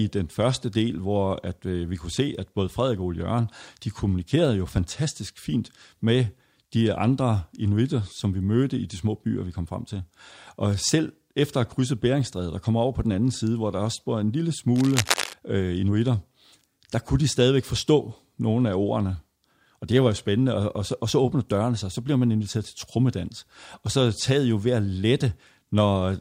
den første del, hvor at, øh, vi kunne se, at både Frederik og Ole Jørgen, de kommunikerede jo fantastisk fint med de andre inuitter, som vi mødte i de små byer, vi kom frem til. Og selv efter at krydse krydset Beringstrædet og kommer over på den anden side, hvor der også bor en lille smule øh, inuitter, der kunne de stadigvæk forstå nogle af ordene. Og det var jo spændende, og, og, så, og så åbner dørene sig, så bliver man inviteret til trummedans. Og så er taget jo ved at lette, når